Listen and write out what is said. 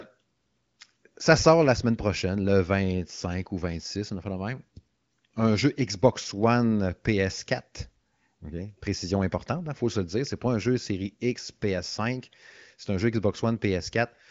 ça sort la semaine prochaine, le 25 ou 26, on a fait même. Un jeu Xbox One PS4. Précision importante, il hein, faut se le dire. C'est pas un jeu série X PS5. C'est un jeu Xbox One PS4.